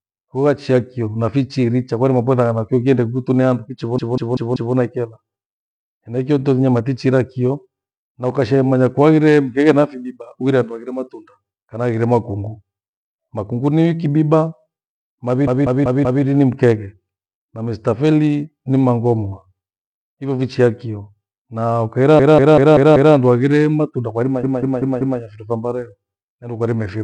wachia kio nafichiiricha kwerima kwerima potha kana kio kiende kuo kinieandu kichivona ekieala. Henaichio tothi nyama tichirakio na ukashehe manya kuaghire mkhege na fibiba bughire handu hagrire matunda kana ighire makungu. Makungu ni kibiba na maphiri ni mkhege na mistafeli ni maghomo, hivyo vichia kiyo. Na kughera wandu wavire matunda kwairima wanya vindo vya mbare yarughwari mephivona.